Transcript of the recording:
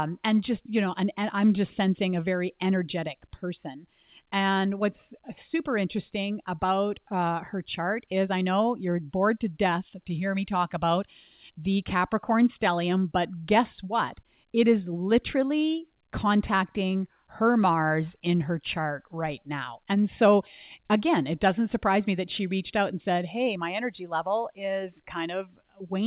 and just, you know, and, and I'm just sensing a very energetic person. And what's super interesting about uh, her chart is I know you're bored to death to hear me talk about the Capricorn stellium, but guess what? It is literally contacting her Mars in her chart right now. And so, again, it doesn't surprise me that she reached out and said, Hey, my energy level is kind of